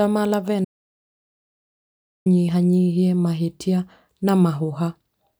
ma lavender ũnyihanyihie mahĩtia na mahũha.